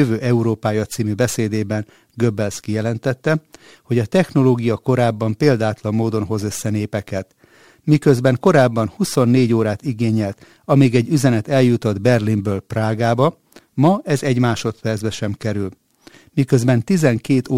Jövő Európája című beszédében Goebbels kijelentette, hogy a technológia korábban példátlan módon hoz össze népeket. Miközben korábban 24 órát igényelt, amíg egy üzenet eljutott Berlinből Prágába, Ma ez egy másodpercbe sem kerül. Miközben 12